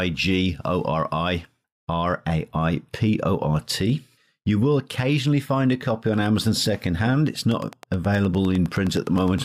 G O R I R A I P O R T. You will occasionally find a copy on Amazon secondhand. It's not available in print at the moment,